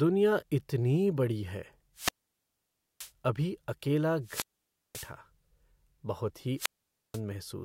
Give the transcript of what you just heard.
दुनिया इतनी बड़ी है अभी अकेला बहुत ही महसूस